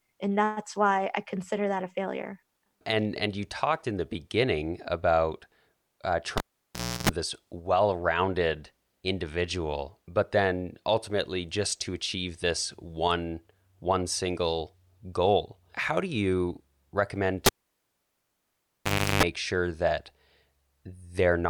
And that's why I consider that a failure. And and you talked in the beginning about uh, trying this well-rounded individual, but then ultimately just to achieve this one one single goal. How do you recommend make sure that they're